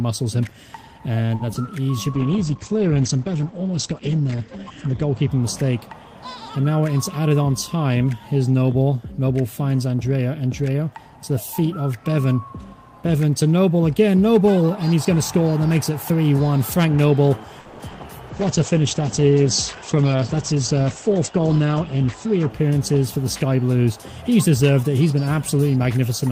outmuscles him. And that's an easy, should be an easy clearance, and Beavon almost got in there from a goalkeeping mistake. And now we're into added on time. Here's Nouble. Nouble finds Andrea. Andrea to the feet of Beavon. Beavon to Nouble again. Nouble! And he's going to score. That makes it 3-1. Frank Nouble. What a finish that is from a, uh, that's his uh, fourth goal now in three appearances for the Sky Blues. He's deserved it. He's been absolutely magnificent